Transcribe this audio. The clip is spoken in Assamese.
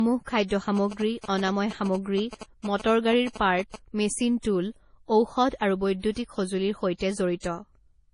খাদ্য সামগ্ৰী, অনাময় সামগ্ৰী, মটৰগাড়ীৰ পাৰ্ট, মেচিন টুল, ঔষধ, আৰু বৈদ্যুতিক সঁজুলিৰ সৈতে জড়িত।